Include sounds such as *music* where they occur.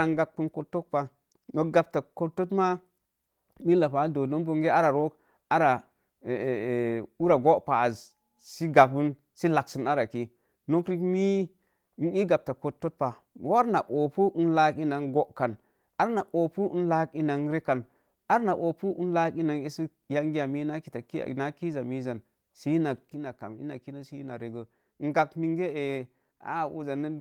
n gabən kottok pah, nok gapta kotto maa billa pal do don bonge ara rook, ara *hesitation* ura goopah az sə gaben sə laksən are ki nok riik miin ii gabta kotok pah orna oopu n laak in na n gokam arna oopu n laaƙ ina n rekan, ar na oopu n laa ina essə kitaki naa yangi a mii naa kiza miz an si ina kinə si regə, n gab minge aā uzza